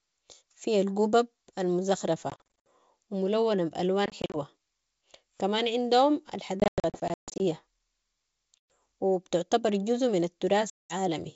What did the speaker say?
فيها القبب المزخرفة و ملونة بالوان حلوة، كمان عندهم الحدايق الفارسية و بتعتبر جزو من التراث العالمي